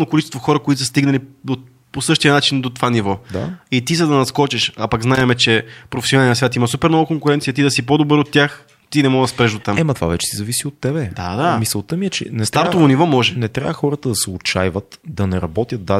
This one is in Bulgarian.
количество хора, които са стигнали до по същия начин до това ниво. Да. И ти за да наскочиш, а пък знаеме, че професионалният свят има супер много конкуренция, ти да си по-добър от тях, ти не мога да спреш до там. Ема това вече си зависи от тебе. Да, да. Мисълта ми е, че не стартово трябва, ниво може. Не трябва хората да се отчаиват да не работят